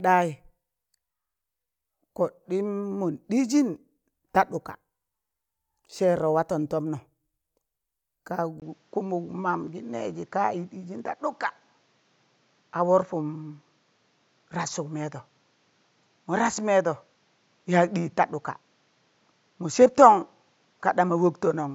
ɗayị kọɗịm mọn ɗiịzịn ta ɗụka, sẹrrọ watọn tọm nọ ka kụmụg mam gi nẹzị kayị ɗịzịn ta ɗụka a warọpụm rasug mẹẹdọ mọ raz mẹẹdọ yag ɗịz ta ɗụka mọ sẹb tọn ka ɗama wọktọ nọn